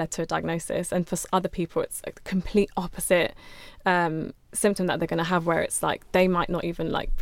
led to a diagnosis. And for other people, it's a complete opposite um, symptom that they're going to have, where it's like they might not even like be